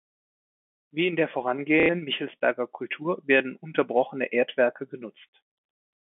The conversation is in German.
Wie in der vorangehenden Michelsberger Kultur werden unterbrochene Erdwerke genutzt.